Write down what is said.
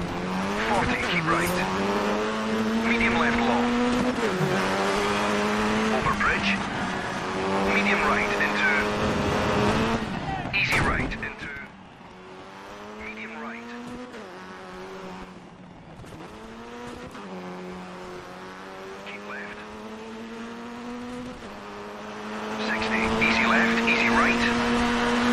40, keep right. Medium left long. Over bridge. Medium right into. Easy right into. Medium right.